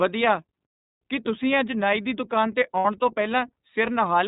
ਵਧੀਆ! ਕੀ ਤੁਸੀਂ ਅੱਜ ਨਾਈ ਦੀ ਦੁਕਾਨ 'ਤੇ ਆਉਣ ਤੋਂ ਪਹਿਲਾਂ ਸਿਰ ਨਹਾ